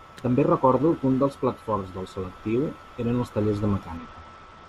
També recordo que un dels plats forts del selectiu eren els tallers de mecànica.